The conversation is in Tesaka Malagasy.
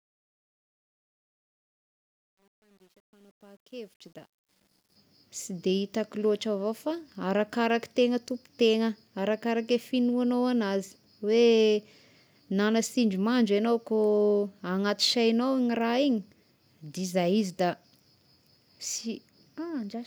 Ny sindrimandry ame fandraisa fanampahakevitra da sy de hitako loatra avao fa arakaraka tegna tompo tegna, arakarake fignoanao agnazy hoe nagna sindrimandry agnao kô anaty saignao igny raha igny di zay izy da sy, ah ndraso